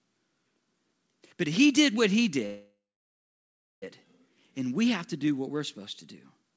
But he did what he did, and we have to do what we're supposed to do.